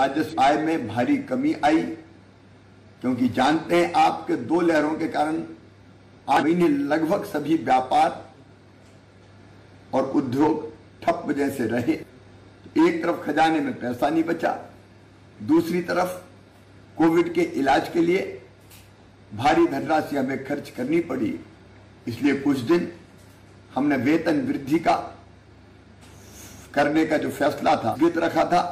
राजस्व आय में भारी कमी आई क्योंकि जानते हैं आपके दो लहरों के कारण महीने लगभग सभी व्यापार और उद्योग ठप जैसे रहे एक तरफ खजाने में पैसा नहीं बचा दूसरी तरफ कोविड के इलाज के लिए भारी धनराशि हमें खर्च करनी पड़ी इसलिए कुछ दिन हमने वेतन वृद्धि का करने का जो फैसला था स्थगित रखा था